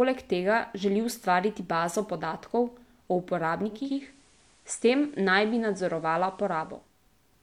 poleg tega želi ustvariti bazo podatkov o uporabnikih, s tem naj bi nadzorovala porabo.